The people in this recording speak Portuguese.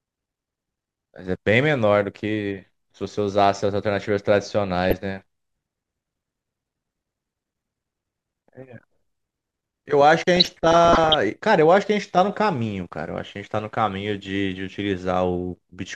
mas é bem menor do que se você usasse as alternativas tradicionais, né? Eu acho que a gente tá. Cara, eu acho que a gente tá no caminho, cara. Eu acho que a gente tá no caminho de, de utilizar o